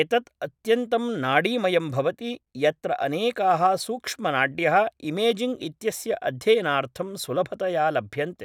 अत्यन्तं नाडीमयं भवति यत्र अनेकाः सूक्ष्मनाड्यः इमेजिङ्ग् इत्यस्य अध्ययनार्थं सुलभतया लभ्यन्ते